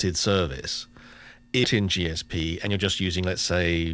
service in GSP and you're just using, let's say,